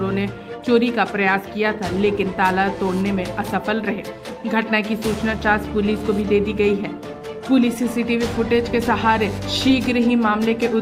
ने चोरी का प्रयास किया था लेकिन ताला तोड़ने में असफल रहे घटना की सूचना चास पुलिस को भी दे दी गई है पुलिस सीसीटीवी फुटेज के सहारे शीघ्र ही मामले के